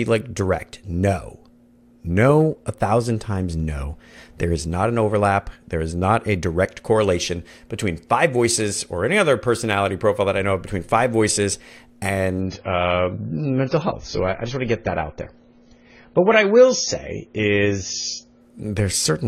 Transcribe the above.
like direct. No. No, a thousand times no. There is not an overlap. There is not a direct correlation between five voices or any other personality profile that I know of between five voices and uh, mental health. So I, I just want to get that out there. But what I will say is there certainly